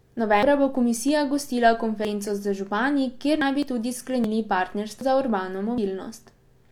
Novembra bo komisija gostila konferenco z župani, kjer naj bi tudi sklenili partnerstvo za urbano mobilnost.